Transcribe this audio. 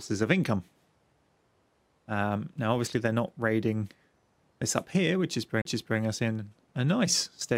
sources of income. Um, now, obviously, they're not raiding this up here, which is bringing us in a nice steady